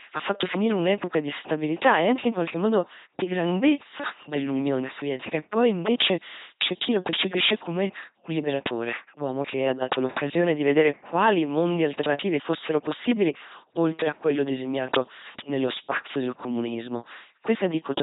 ha fatto finire un'epoca di stabilità e anche in qualche modo di grandezza dell'Unione Sovietica e poi invece c'è chi lo percepisce come un liberatore, l'uomo che ha dato l'occasione di vedere quali mondi alternativi fossero possibili oltre a quello disegnato nello spazio del comunismo. Questa